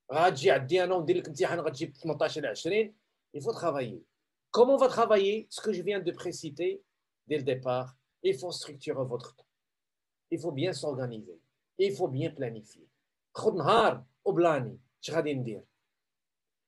غتجي عندي انا وندير لك امتحان غتجيب 18 على 20 il faut travailler comment on va travailler ce que je viens de préciter dès le départ il faut structurer votre temps il faut bien s'organiser il faut bien planifier خد نهار وبلاني اش غادي ندير